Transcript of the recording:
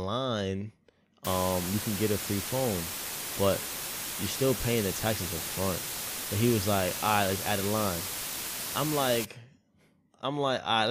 line, um, you can get a free phone, but you're still paying the taxes up front. So he was like, all right, let's add a line. I'm like, I'm like, all right,